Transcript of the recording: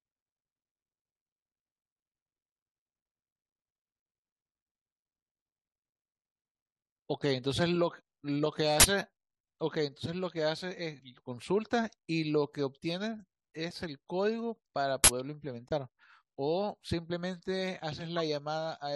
Ok, entonces lo, que- lo que hace, ok, entonces lo que hace es consulta y lo que obtiene es el código para poderlo implementar. O simplemente haces la llamada a